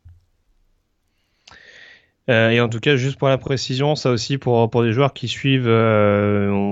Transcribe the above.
Euh, et en tout cas, juste pour la précision, ça aussi pour pour des joueurs qui suivent, euh,